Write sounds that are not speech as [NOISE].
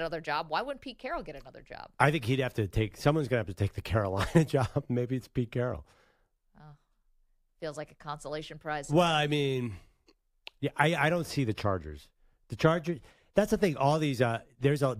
another job, why wouldn't Pete Carroll get another job? I think he'd have to take someone's going to have to take the Carolina [LAUGHS] job. Maybe it's Pete Carroll. Oh, feels like a consolation prize. Well, I mean, yeah, I, I don't see the Chargers. The Chargers. That's the thing. All these uh, there's a